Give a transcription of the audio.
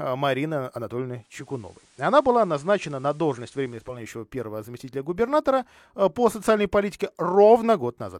а, Марины Анатольевны Чекуновой. Она была назначена на должность временно исполняющего первого заместителя губернатора э, по социальной политике ровно ровно год назад,